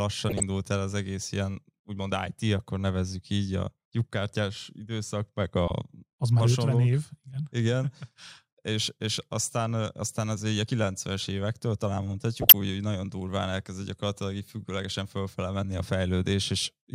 lassan indult el az egész ilyen, úgymond IT, akkor nevezzük így a lyukkártyás időszak, meg a Az már hasonló. 50 év. Igen. igen. és, és aztán, aztán az így a 90-es évektől talán mondhatjuk úgy, hogy nagyon durván elkezd gyakorlatilag így függőlegesen fölfele menni a fejlődés,